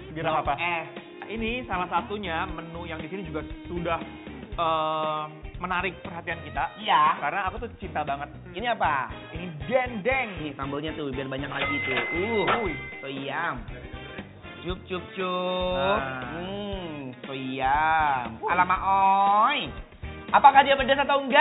Birah apa? S. Ini salah satunya menu yang di sini juga sudah uh, menarik perhatian kita. Iya. Karena aku tuh cinta banget. Ini apa? Ini dendeng. Nih sambelnya tuh biar banyak lagi tuh. Uh, Uy. so yum. Cup cup cup. Nah. Hmm, so yum. oi. Apakah dia pedas atau